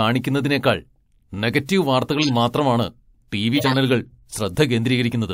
കാണിക്കുന്നതിനേക്കാൾ negative വാർത്തകളിൽ മാത്രമാണ് TV ചാനലുകൾ ശ്രദ്ധ കേന്ദ്രീകരിക്കുന്നത്